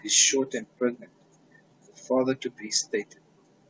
is short and pregnant", the father-to-be stated,